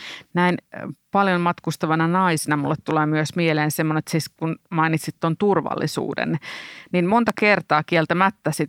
Näin paljon matkustavana naisena mulle tulee myös mieleen semmoinen, että siis kun mainitsit tuon turvallisuuden, niin monta kertaa kieltämättä sitä,